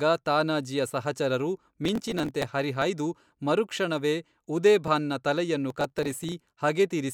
ತಾನಾಜೀಯ ಸಹಚರರು ಮಿಂಚಿನಂತೆ ಹರಿಹಾಯ್ದು ಮರುಕ್ಷಣವೇ ಉದೇಭಾನ್‌ನ ತಲೆಯನ್ನು ಕತ್ತರಿಸಿ ಹಗೇ ತೀರಿಸಿ